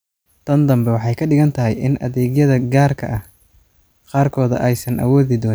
Tan dambe waxay ka dhigan tahay in adeegyada gaarka ah qaarkood aysan awoodi